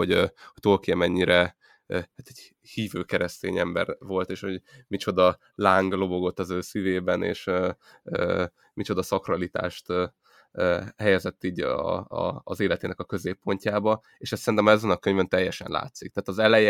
hogy, hogy Tolkien mennyire hát egy hívő keresztény ember volt, és hogy micsoda láng lobogott az ő szívében, és ö, ö, micsoda szakralitást ö, helyezett így a, a, az életének a középpontjába, és ez szerintem ezen a könyvön teljesen látszik. Tehát az eleje